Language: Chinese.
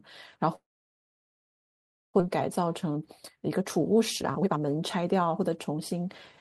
然后改造成一个储物室啊，我会把门拆掉或者重新